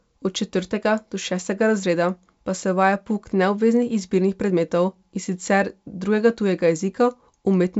od četrtega do šestega razreda, pa se uvaja pouk neobveznih izbirnih predmetov, in sicer drugega tujega jezika,